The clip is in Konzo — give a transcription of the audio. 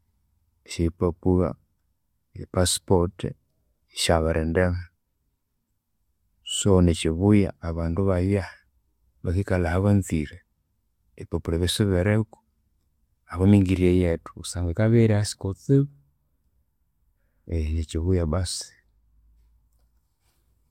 esyebipapura e passport, syabirindema. So nikyibuya abandu ibabya bakikalha ahabanzire, ebipapura ebyu isibiriku ahabwa emingirirye yethu kusangwa yikabya iyiri ahisi kutsibu. Nikyibuya basi.